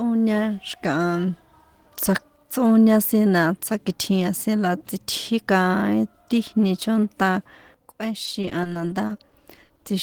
tꞌóña xi̱kaha tsak tsꞌóña sin na tsákiṭjia̱n sin na tsitjí kaín ti jni̱ chónta kꞌuéxin a na ndá